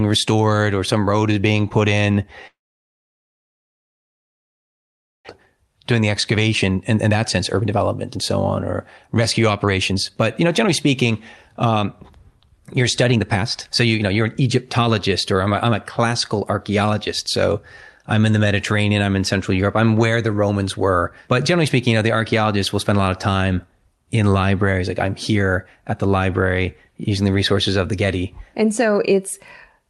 restored or some road is being put in. doing the excavation and in that sense, urban development and so on or rescue operations. But, you know, generally speaking, um, you're studying the past. So you, you know, you're an Egyptologist or I'm a, I'm a classical archaeologist. So I'm in the Mediterranean. I'm in Central Europe. I'm where the Romans were. But generally speaking, you know, the archaeologists will spend a lot of time in libraries. Like I'm here at the library using the resources of the Getty. And so it's